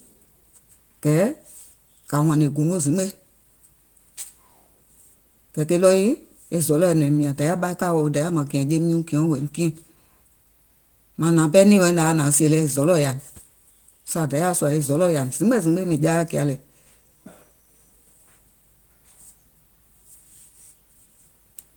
kɛ̀ kà hɔ̀nè gòngo zimgbe, kɛ̀ ke ɗɔɔ yii e zɔlɔ̀ nɔ̀ìm mìàŋ Dayà ɓaikàoo Dayà màŋ kìɛ̀ŋ jeim nyuùŋ kìɛɔ̀ŋ wòim kiɛ̀ŋ. Màànààŋ ɓɛɛ nìì wɛɛ̀ naŋ nàaŋ sìè le e zɔlɔ̀ yàìm, sàȧ Dayȧa sùà e zɔlɔ̀ yàìm zimgbe zimgbe mìŋ jaa yaà kià lɛ.